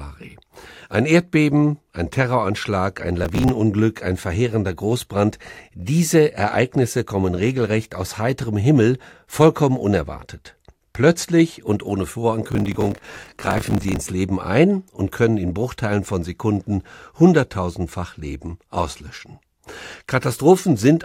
Kaspari. Ein Erdbeben, ein Terroranschlag, ein Lawinenunglück, ein verheerender Großbrand, diese Ereignisse kommen regelrecht aus heiterem Himmel, vollkommen unerwartet. Plötzlich und ohne Vorankündigung greifen sie ins Leben ein und können in Bruchteilen von Sekunden hunderttausendfach Leben auslöschen. Katastrophen sind